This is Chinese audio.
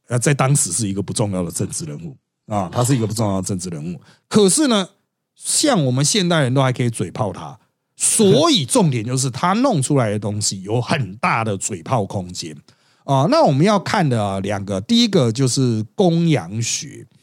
呃在当时是一个不重要的政治人物啊，他是一个不重要的政治人物。可是呢，像我们现代人都还可以嘴炮他，所以重点就是他弄出来的东西有很大的嘴炮空间啊。那我们要看的两个，第一个就是公羊学。